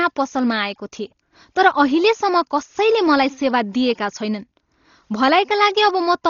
पसलमा आएको थिएँ तर अहिलेसम्म कसैले मलाई सेवा दिएका छैनन्। भलाइका लागि अब म